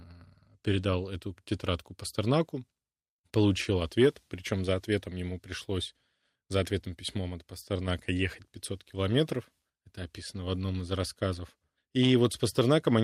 передал эту тетрадку Пастернаку, получил ответ, причем за ответом ему пришлось, за ответом письмом от Пастернака ехать 500 километров – это описано в одном из рассказов. И вот с Пастернаком они